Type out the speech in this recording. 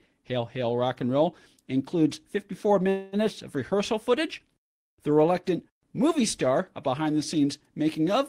Hail Hail Rock and Roll includes 54 minutes of rehearsal footage, the reluctant movie star, a behind the scenes making of